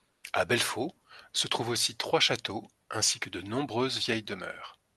À Belfaux se trouvent aussi trois châteaux ainsi que de nombreuses vieilles demeures.